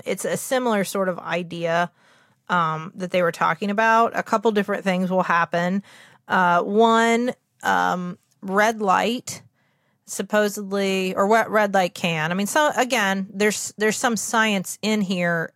it's a similar sort of idea um, that they were talking about, a couple different things will happen. Uh, one, um, red light supposedly or what red light can i mean so again there's there's some science in here